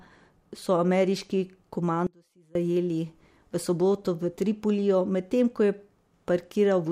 so ameriški komandosi zajeli v soboto v Tripoliju, medtem ko je parkiral